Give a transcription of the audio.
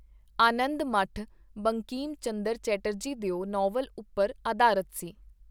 ਆਨੰਦ ਮਠ ਬੰਕੀਮ ਚੰਦਰ ਚੈਟਰਜੀ ਦਿਓ ਨਾਵਲ ਉਪਰ ਆਧਾਰਤ ਸੀ.